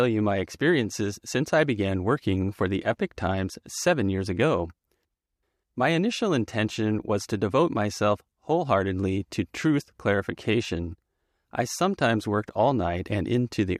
you my experiences since I began working for the Epoch Times seven years ago. My initial intention was to devote myself wholeheartedly to truth clarification. I sometimes worked all night and into the